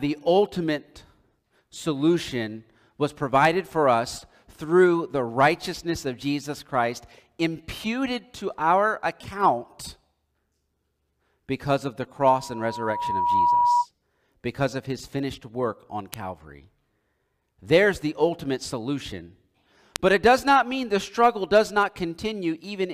the ultimate solution was provided for us through the righteousness of Jesus Christ, imputed to our account because of the cross and resurrection of Jesus, because of his finished work on Calvary. There's the ultimate solution but it does not mean the struggle does not continue even